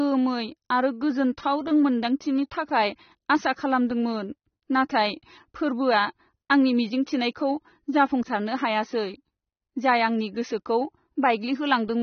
दिदोमै आरो गोजोनथाव रोंमोनदांथिनि थाखाय आसा खालामदोंमोन, नाथाय फोरबोआ आंनि मिजिंथिनायखौ जाफुंसारनो हायासै, जाय आंनि गोसोखौ बायग्लिहोलांदोंमोन।